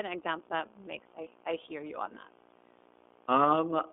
example that makes i i hear you on that um